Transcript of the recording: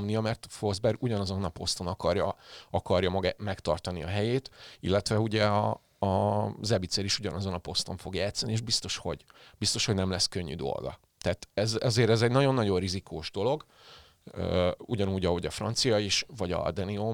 mert Fosberg ugyanazon a poszton akarja, akarja maga, megtartani a helyét, illetve ugye a, a Zebicer is ugyanazon a poszton fog játszani, és biztos, hogy biztos, hogy nem lesz könnyű dolga. Tehát ez, azért ez egy nagyon-nagyon rizikós dolog, ugyanúgy, ahogy a francia is, vagy a Deni